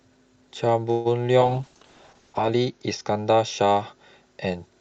Chia Boon Leong Ali Iskandar Shah and